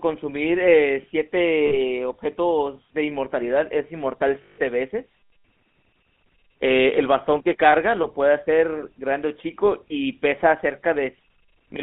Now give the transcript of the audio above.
consumir eh, siete objetos de inmortalidad es inmortal siete veces. Eh, el bastón que carga lo puede hacer grande o chico y pesa cerca de mil